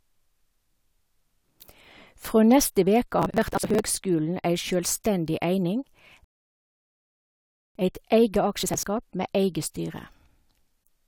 Frå neste veke av vert altså høgskulen ei sjølvstendig eining, eit eige aksjeselskap med eige styre.